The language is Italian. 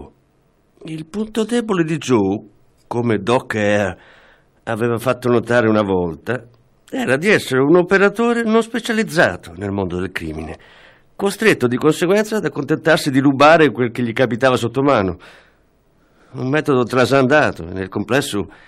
Il punto debole di Joe, come Doc Air aveva fatto notare una volta, era di essere un operatore non specializzato nel mondo del crimine, costretto di conseguenza ad accontentarsi di rubare quel che gli capitava sotto mano. Un metodo trasandato e nel complesso